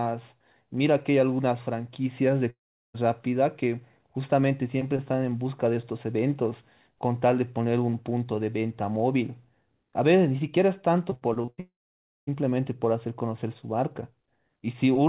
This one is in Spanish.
Mira que hay algunas franquicias de rápida que justamente siempre están en busca de estos eventos, con tal de poner un punto de venta móvil. A veces ni siquiera es tanto por la utilidad, simplemente por hacer conocer su marca. Y si uno